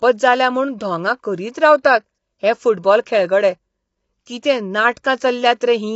जाल्या म्हूण धोंगां करीत रावतात हे फुटबॉल खेळगडे, कितें नाटकां चल्ल्यांत रें हीं!